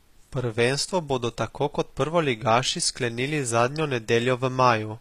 Prvenstvo bodo tako kot prvoligaši sklenili zadnjo nedeljo v maju.